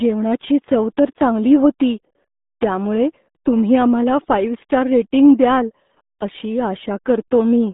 जेवणाची चव तर चांगली होती, त्यामुळे तुम्ही आम्हाला फाईव्ह स्टार रेटिंग द्याल अशी आशा करतो मी.